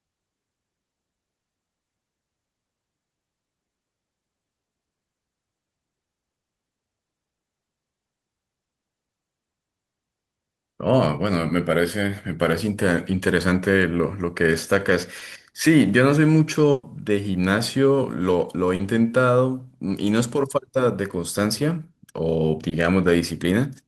Oh, bueno, me parece, me parece inte- interesante lo, lo que destacas. Sí, yo no soy mucho de gimnasio, lo, lo he intentado mm, y no es por falta de constancia o digamos de disciplina,